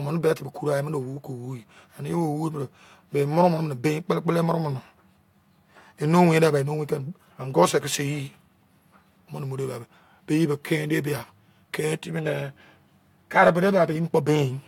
omene bẹ te be koroai emene owo ke owo ane iye owo bo de be moro moro be ne bein kpele kpele eno win ba eno win ongu se ke sei be iye be ken de bia ken timi emi kare bo de bain kpo bain